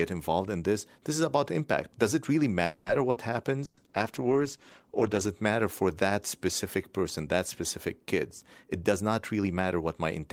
get involved in this. This is about impact. Does it really matter what happens afterwards, or does it matter for that specific person, that specific kids? It does not really matter what my